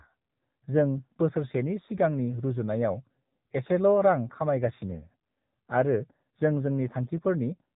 जों बोसोरसेनि सिगांनि रुजुनायाव एसेल' रां खामायगासिनो, आरो जों जोंनि थांखिफोरनि